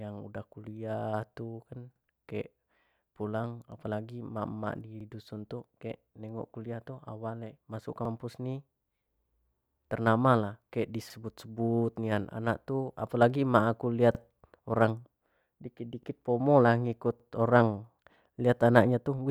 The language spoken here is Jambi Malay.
yang udah kuliah tuh kan kayak pulang apalagi emak mandi dusun tokek nengok kuliah tuh awalnya masuk kampus nih ternama lah kayak disebut-sebut nian anak tuh apalagi emak aku lihat orang dikit-dikit pomo lagi ikut orang lihat anaknya tuh wih